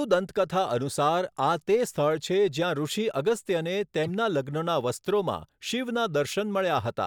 દંતકથા અનુસાર, આ તે સ્થળ છે જ્યાં ઋષિ અગસ્ત્યને તેમના લગ્નના વસ્ત્રોમાં શિવના દર્શન મળ્યા હતા.